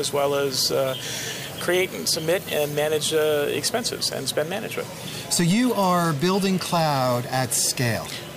as well as. Uh, create and submit and manage uh, expenses and spend management. So you are building cloud at scale.